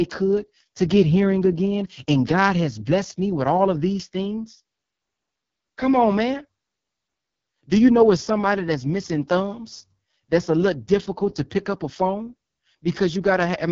could to get hearing again. And God has blessed me with all of these things. Come on, man. Do you know it's somebody that's missing thumbs? That's a little difficult to pick up a phone because you gotta. Ha- I